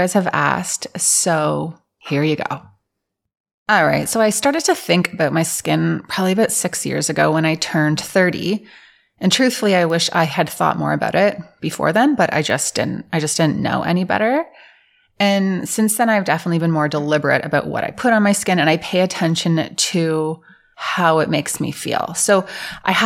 guys have asked. So here you go. All right. So I started to think about my skin probably about six years ago when I turned 30. And truthfully, I wish I had thought more about it before then, but I just didn't. I just didn't know any better. And since then, I've definitely been more deliberate about what I put on my skin and I pay attention to how it makes me feel. So I have